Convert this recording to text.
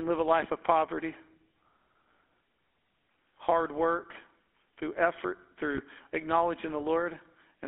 live a life of poverty hard work, through effort, through acknowledging the Lord, and